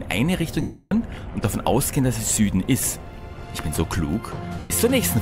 eine Richtung schwimmen und davon ausgehen, dass es Süden ist. Ich bin so klug. Bis zur nächsten